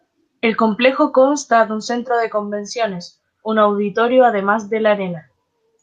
El complejo consta de un centro de convenciones, un auditorio además de la arena.